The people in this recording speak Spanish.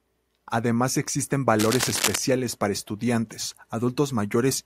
Además existen valores especiales para estudiantes, adultos mayores